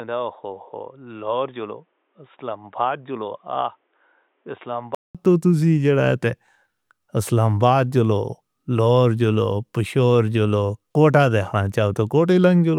سدھ آہو ہو لور جولو۔ اسلم آباد جولو آہ۔ اسلام آباد تاں تُساں جڑاندے او۔ اسلام آباد جولو، لور جولو، پشور جولو، کوٹا دے۔ ہاں چاہو تاں کوٹی لنگ جولو۔